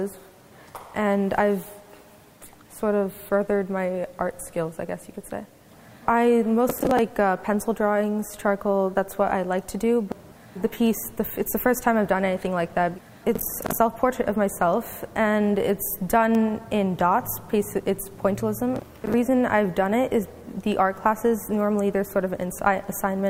and I've sort of furthered my art skills, I guess you could say. I mostly like uh, pencil drawings, charcoal, that's what I like to do. The piece, the it's the first time I've done anything like that. It's a self-portrait of myself and it's done in dots, it's pointillism. The reason I've done it is the art classes, normally there's sort of an assignment